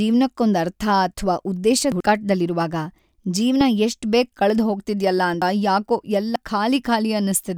ಜೀವ್ನಕ್ಕೊಂದ್ ಅರ್ಥ‌ ಅಥ್ವಾ ಉದ್ದೇಶದ್‌ ಹುಡುಕಾಟ್ದಲ್ಲಿರುವಾಗ ಜೀವ್ನ ಎಷ್ಟ್‌ ಬೇಗ್‌ ಕಳ್ದ್ ಹೋಗ್ತಿದ್ಯಲ್ಲ ಯಾಕೋ ಎಲ್ಲ ಖಾಲಿ ಖಾಲಿ ಅನ್ನಿಸ್ತಿದೆ.